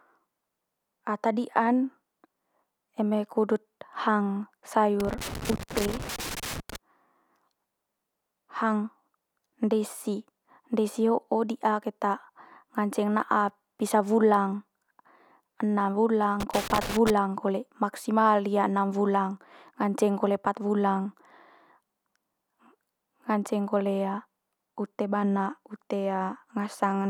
ata di'an eme kudut hang sayur ute hang ndesi. Ndesi ho'o di'a keta, nganceng na'a pisa wulang, enam wulang ko pat wulang kole, maksimal dia enam wulang, nganceng kole pat wulang, nganceng kole ute bana ute ngasang